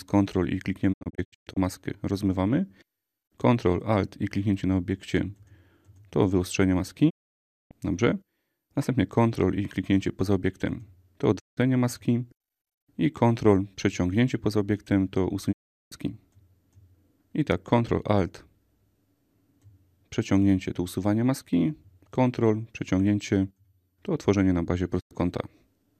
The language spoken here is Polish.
z Ctrl i klikniemy na obiekcie, to maskę rozmywamy. Ctrl Alt i kliknięcie na obiekcie to wyostrzenie maski. Dobrze. Następnie Ctrl i kliknięcie poza obiektem to odwrócenie maski i Ctrl przeciągnięcie poza obiektem to usunięcie maski. I tak Ctrl Alt przeciągnięcie to usuwanie maski, Ctrl przeciągnięcie to otworzenie na bazie prostokąta.